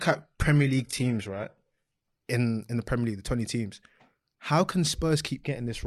at Premier League teams, right? In, in the Premier League, the 20 teams, how can Spurs keep getting this